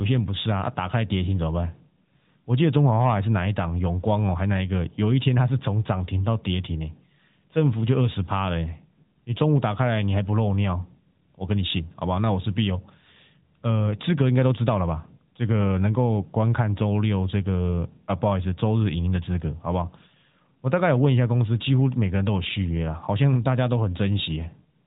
些人不是啊，啊，打开跌停怎么办？我记得中华化还是哪一档永光哦，还哪一个？有一天它是从涨停到跌停呢，振幅就二十趴了你中午打开来，你还不漏尿？我跟你信，好吧？那我是必有，呃，资格应该都知道了吧？这个能够观看周六这个啊，不好意思，周日影音的资格，好不好？我大概有问一下公司，几乎每个人都有续约了，好像大家都很珍惜，